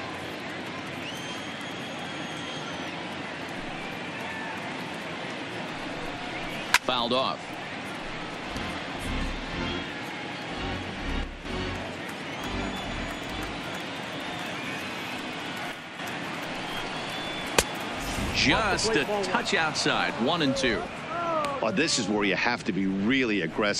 Fouled off. just a touch outside, one and two. Oh, this is where you have to be really aggressive.